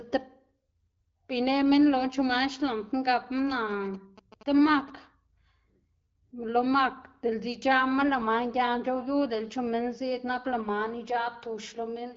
tib ineꞌ minn loná chu man xlaꞌndná gapná naꞌ ti mak lo mak diꞌltse ic̲h̲aꞌma lëꞌ man giaꞌn c̲h̲ow yu dila chu minn ziꞌd nap lëꞌ man ic̲h̲aꞌ tux lo minn